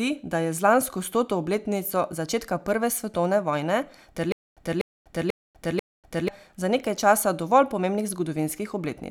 si, da je z lansko stoto obletnico začetka prve svetovne vojne ter za nekaj časa dovolj pomembnih zgodovinskih obletnic.